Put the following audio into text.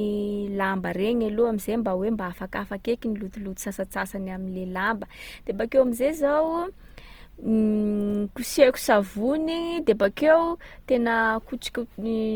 igny lamba regny aloha am’zay mba hoe mba afakafaky eky ny lotoloto sasatsasany am’le lamba. De bakeo am’zay zaho, kosehako savony de bakeo tena akotsik-